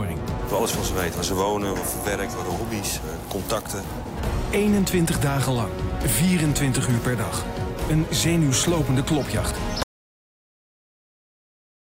Alles van ze weten, waar ze wonen, wat ze werken, wat hun hobby's, eh, contacten. 21 dagen lang 24 uur per dag. Een zenuwslopende klopjacht.